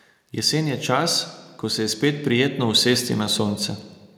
Jesen je čas, ko se je spet prijetno usesti na sonce.